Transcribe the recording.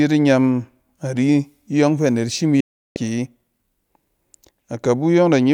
anɔng fɛ anet shim iye makiyi akabu yɔng da nye